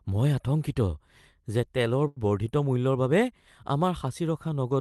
মই আতংকিত যে তেলৰ বৰ্ধিত মূল্যৰ বাবে আমাৰ সাঁচি ৰখা নগদ